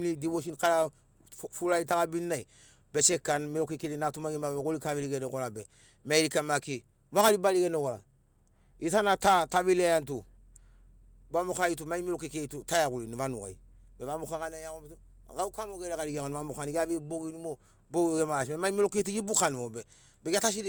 divoshen kara furai tagabini naib ese kika mero keikei natura mai geri mabarari gori kauri bene gora be mai geri kika maki vaga ribari gene gora gita na taveilean tu vamokai tu mai mero keikei tu taeaguirini vanugai be vamoka gana iago tu gauka mo geregari iago vamoka gana eavei bogini mo bogi vau gema ragasini be mai mero keikeiri tu gebukani mogo be be ia tu